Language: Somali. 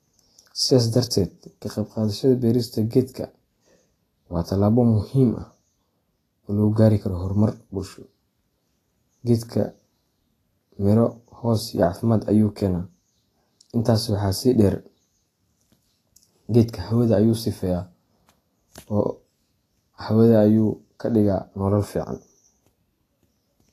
Sidaas darteed, ka qeyb qaadashada beerista geedka waa tallaabo muhiim ah oo lagu gaari karo horumar bulsho ,gedka miroo, hoos iyo cafimaad ayu kena. Intasi waxa si dheer ,gedka xawada ayu sifeya oo xawada ayu kadiga nolol fican.